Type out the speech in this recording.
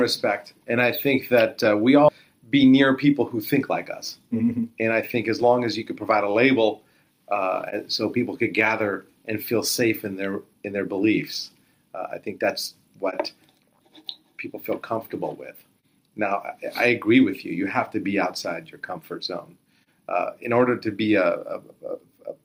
respect, and I think that uh, we all be near people who think like us. Mm-hmm. And I think as long as you could provide a label, uh, so people could gather and feel safe in their in their beliefs, uh, I think that's what people feel comfortable with. Now, I agree with you. You have to be outside your comfort zone uh, in order to be a, a, a,